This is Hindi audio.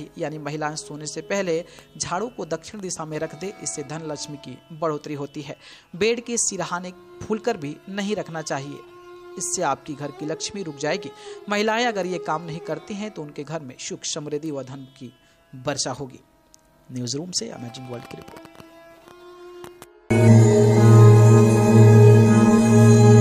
यानी महिलाएं सोने से पहले झाड़ू को दक्षिण दिशा में रख दे इससे धनलक्ष्मी की बढ़ोतरी होती है बेड के सिरहाने फूल भी नहीं रखना चाहिए इससे आपकी घर की लक्ष्मी रुक जाएगी महिलाएं अगर ये काम नहीं करती हैं तो उनके घर में सुख समृद्धि व धन की वर्षा होगी न्यूज़ रूम से अमेजिंग वर्ल्ड की रिपोर्ट